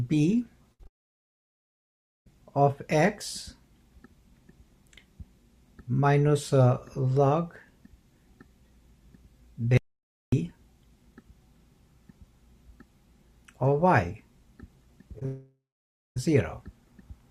b of x minus a log base b or y. This 0.